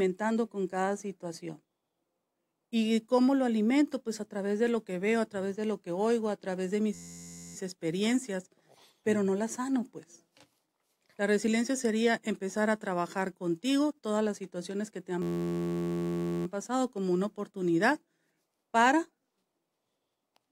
alimentando con cada situación. ¿Y cómo lo alimento? Pues a través de lo que veo, a través de lo que oigo, a través de mis experiencias, pero no la sano, pues. La resiliencia sería empezar a trabajar contigo todas las situaciones que te han pasado como una oportunidad para